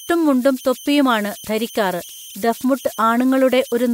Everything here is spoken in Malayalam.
മുണ്ടും തൊപ്പിയുമാണ് ധരിക്കാറ് ദഫ് മുട്ട് ആണുങ്ങളുടെ ഒരു